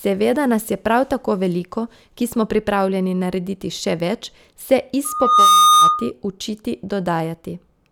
Seveda nas je prav tako veliko, ki smo pripravljeni narediti še več, se izpopolnjevati, učiti, dodajati.